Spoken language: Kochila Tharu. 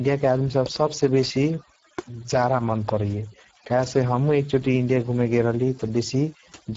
इंडिया के आदमी सब सब से बेसी जाड़ा मन पारैया कहेसे । हमहू एकचोटी इंडिया घूमे गेल रहली त बेसी